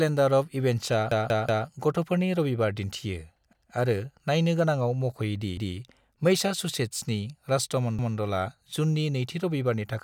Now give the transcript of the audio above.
calendar of इभेन्ट्सआ गथ'फोरनि रबिबार दिन्थियो आरो नायनो गोनाङाव मख'यो दि मैसाचुसेट्सनि राष्ट्रमंडलआ जूननि नैथि रबिबारनि